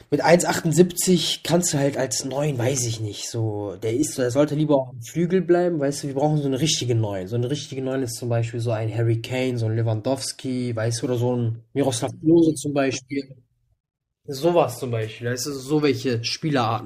Mit 1,78 kannst du halt als Neun, weiß ich nicht, so. Der ist, der sollte lieber auf dem Flügel bleiben, weißt du? Wir brauchen so einen richtigen Neun. So einen richtigen Neun ist zum Beispiel so ein Harry Kane, so ein Lewandowski, weißt du, oder so ein Miroslav Klose zum Beispiel. Sowas zum Beispiel, weißt du, so welche Spielerarten